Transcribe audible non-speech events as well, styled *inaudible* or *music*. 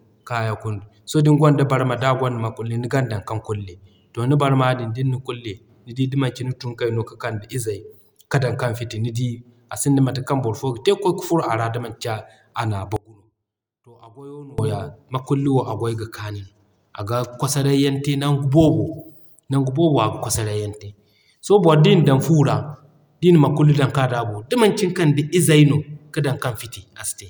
*unintelligible* So din gonda Barma d'a gonda Makulli nigan dan kan kulli. To ni Barma din na kulli, nidi da manci ni tun kay no ka kande izey ka dan kaŋ fiti, a sinda mate kaŋ boro fo ga te ka furo a ra da manci ana bagu nooya Makulli wo a goyo ga kaanu no aga kwasarey yaŋ te nagu boobo, nangu boobo aga kwasarey yaŋ te. Sohõ boro d'i na dan fuura d'i na Makulli do ka daabu, da manci ni kanda izey no ka dan kaŋ fiti, a si te.